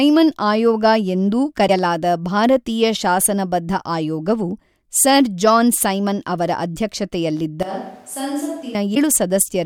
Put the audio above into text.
Simon ಆಯೋಗ ಎಂದೂ ಕರೆಯಲಾದ ಭಾರತೀಯ ಶಾಸನಬದ್ಧ ಆಯೋಗವು ಸರ್ ಜಾನ್ ಸೈಮನ್ ಅವರ ಅಧ್ಯಕ್ಷತೆಯಲ್ಲಿದ್ದ ಸಂಸತ್ತಿನ ಏಳು ಸದಸ್ಯರ